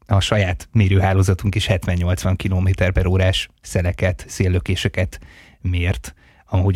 a saját mérőhálózatunk is 70-80 km per órás szeleket, széllökéseket mért, ahogy